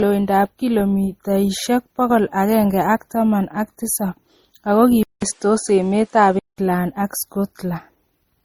loindoab kilomitaisiek bogol agenge ak taman ak tisab ago kibestos emet ab England ak Scotland.